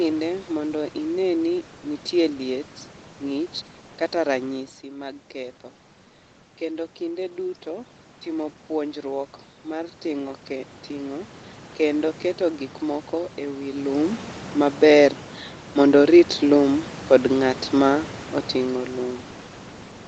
kinde mondo ine ni nitie liet, ng'ich kata ranyisi ma ketho. Kendo kinde duto timo puonjruok mar ting'o kendo keto gik moko e wi lum maber mondo orit lum kod ng'at ma oting'o lum.